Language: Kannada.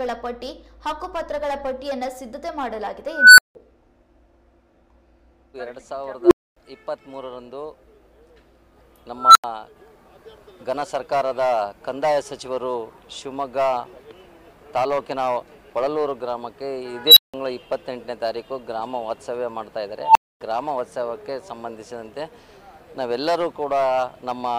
ಪಟ್ಟಿ ಹಕ್ಕುಪತ್ರಗಳ ಪಟ್ಟಿಯನ್ನು ಸಿದ್ಧತೆ ಮಾಡಲಾಗಿದೆ ಎರಡು ಸಾವಿರದ ಇಪ್ಪತ್ತ್ಮೂರರಂದು ನಮ್ಮ ಘನ ಸರ್ಕಾರದ ಕಂದಾಯ ಸಚಿವರು ಶಿವಮೊಗ್ಗ ತಾಲೂಕಿನ ಹೊಳಲೂರು ಗ್ರಾಮಕ್ಕೆ ಇದೇ ತಿಂಗಳ ಇಪ್ಪತ್ತೆಂಟನೇ ತಾರೀಕು ಗ್ರಾಮ ವಾತ್ಸವ್ಯ ಮಾಡ್ತಾಯಿದ್ದಾರೆ ಗ್ರಾಮ ವಾತ್ಸವ್ಯಕ್ಕೆ ಸಂಬಂಧಿಸಿದಂತೆ ನಾವೆಲ್ಲರೂ ಕೂಡ ನಮ್ಮ